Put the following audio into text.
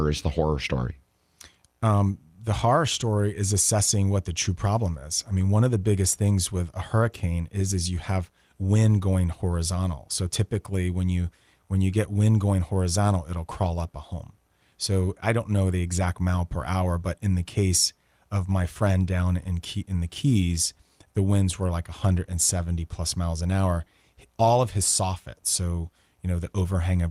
is the horror story? Um, the horror story is assessing what the true problem is. I mean, one of the biggest things with a hurricane is is you have wind going horizontal. So typically when you when you get wind going horizontal, it'll crawl up a home. So I don't know the exact mile per hour, but in the case of my friend down in key, in the Keys, the winds were like 170 plus miles an hour. All of his soffit, so you know the overhang of